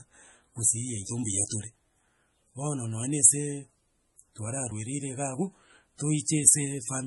gusii yaito mbuya tore. Bono nonye na aseeee, twararwuereire iga abwo, toiche ase efamiri,